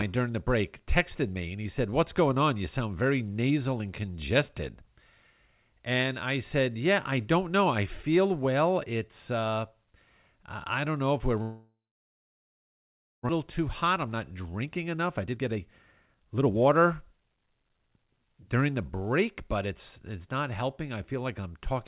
mine during the break texted me and he said, What's going on? You sound very nasal and congested. And I said, Yeah, I don't know. I feel well. It's, uh, I don't know if we're little too hot. I'm not drinking enough. I did get a little water during the break, but it's it's not helping. I feel like I'm talking